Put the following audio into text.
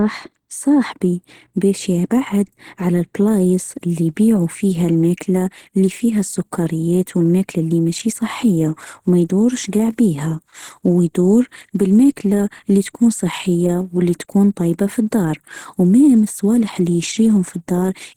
صاحبي بش يبعد على البلايص إللي يبيعوا فيها الماكله إللي فيها السكريات واللي مش صحيه وما يدور يشبع بها ويدور بالماكله اللي تكون صحيه واللي تكون طيبه في الدار .ومامصوالح اللي يشتريهم في الدار